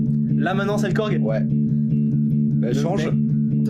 Là maintenant, c'est le Korg Ouais. Elle euh, change.